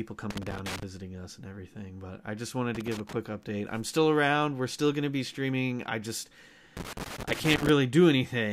people coming down and visiting us and everything. But I just wanted to give a quick update. I'm still around. We're still going to be streaming. I just I can't really do anything